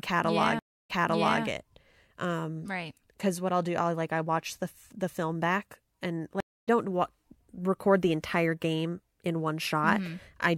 catalog yeah. it. Um Right because what I'll do, I'll like I watch the f- the film back, and like don't wa- record the entire game in one shot. Mm-hmm. I